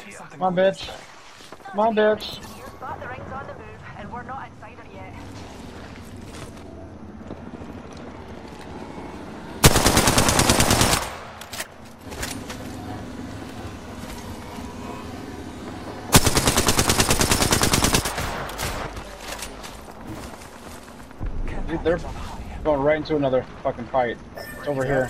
Come on, bitch. Come on, bitch. Dude, they're going right into another fucking fight. It's over here.